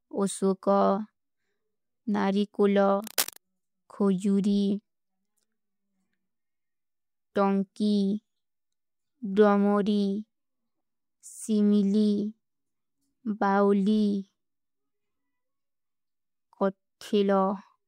ଓସୁକ, ନାରିକୁଲ, ଖୁଜୁରୀ, ଟଂକୀ, ଡୌମୋରୀ, ସିମିଲୀ, ବାଉଲୀ, କଥଲୌ।